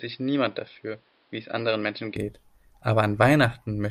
sich niemand dafür, wie es anderen Menschen geht, aber an Weihnachten möchten